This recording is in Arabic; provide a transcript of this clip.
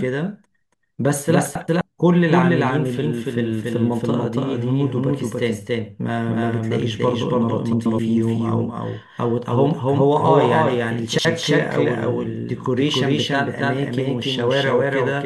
وكده بس لا كل العاملين في ال- في ال- في المنطقة دي هنود وباكستاني ما ما بتلاقيش برضو إماراتيين فيهم أو أو هم هو آه يعني الشكل أو الديكوريشن بتاع الأماكن والشوارع وكده